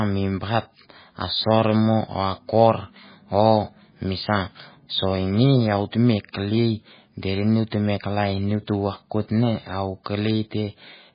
mi bat a sor mo oa kor o misa, so ini iau te me kelei deri ne o te me kalai ne out vakoit ne au kelei te